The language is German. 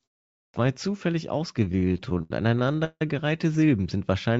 Zwei zufällig ausgewählte und aneinandergereihte Silben sind wahrscheinlich